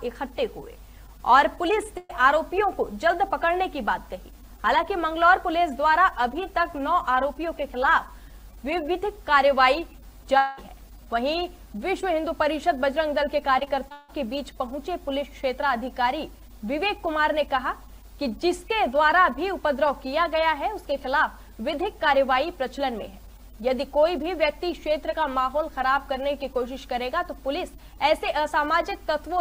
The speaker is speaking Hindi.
इकट्ठे हुए और पुलिस से आरोपियों को जल्द पकड़ने की बात कही हालांकि मंगलौर पुलिस द्वारा अभी तक नौ आरोपियों के खिलाफ विविध कार्रवाई जारी है वहीं विश्व हिंदू परिषद बजरंग दल के कार्यकर्ताओं के बीच पहुंचे पुलिस क्षेत्राधिकारी विवेक कुमार ने कहा कि जिसके द्वारा भी उपद्रव किया गया है उसके खिलाफ विधिक कार्यवाही प्रचलन में है यदि कोई भी व्यक्ति क्षेत्र का माहौल खराब करने की कोशिश करेगा तो पुलिस ऐसे असामाजिक तत्वों